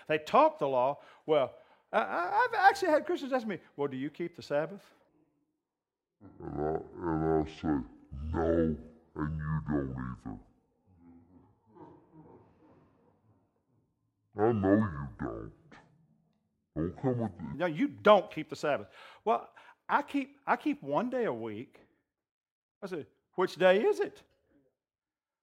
They talk the law. Well, I, have actually had Christians ask me, Well, do you keep the Sabbath? And I, and I say, No, and you don't either. I know you don't. Don't come with, the, no, you don't keep the Sabbath. Well, I keep, I keep one day a week. I said, Which day is it?